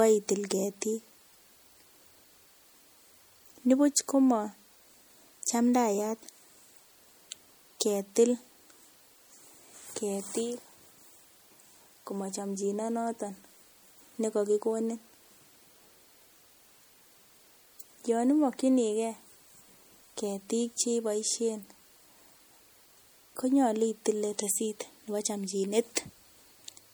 itil ketik nibuch komachamdaat ketil ketik komochomchinet noton nekokikonin yon imokyinigee ketik cheboisien konyolu itil risit nebo chomchinet